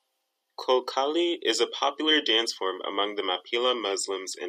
Kolkkali is a popular dance form among the Mappila Muslims in